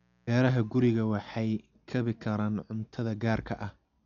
Beeraha gurigu waxay kabi karaan cuntada gaarka ah.